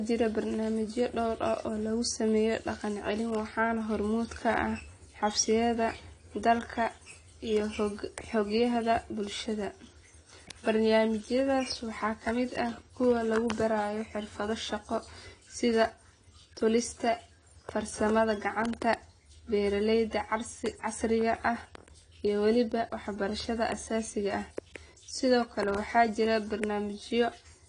jira barnaamijyo dhowr ah oo lagu sameeyo dhaqan celin waxaana hormuud ka ah xabsiyada dalka iyo hay'adaha bulshada. Barnaamijyadaas waxaa ka mid ah kuwa lagu baraayo xirfado shaqo sida tolistada, farsamada gacanta, beeraleyda casriga ah, iyo weliba waxbarashada aasaasiga ah. Sidoo kale waxaa jira barnaamijyo